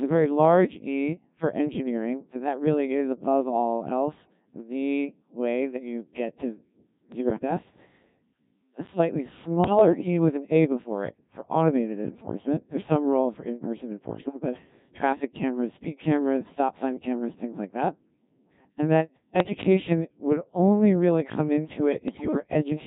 a very large E for engineering, that that really is above all else the way that you get to zero deaths. A slightly smaller E with an A before it for automated enforcement. There's some role for in person enforcement, but traffic cameras, speed cameras, stop sign cameras, things like that and that education would only really come into it if you are educating